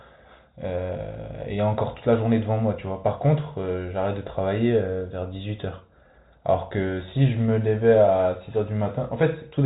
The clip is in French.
euh, et il y a encore toute la journée devant moi, tu vois. Par contre, euh, j'arrête de travailler euh, vers huit heures Alors que si je me levais à six heures du matin, en fait, tout